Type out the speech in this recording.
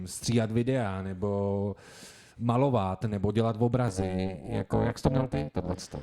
stříhat videa nebo malovat nebo dělat obrazy. Jako, jak jsi to měl ty, tohleto?